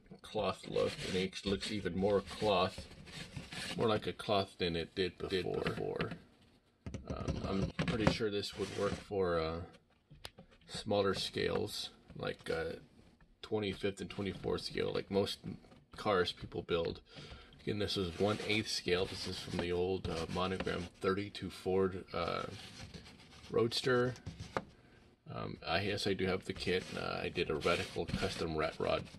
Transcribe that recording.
cloth look, and it looks even more cloth more like a cloth than it did before. Um, I'm pretty sure this would work for uh, smaller scales, like uh, 25th and 24th scale, like most cars people build. Again, this is 1 8th scale. This is from the old uh, monogram 32 Ford uh, Roadster. Um, I, yes, I do have the kit. Uh, I did a radical custom rat rod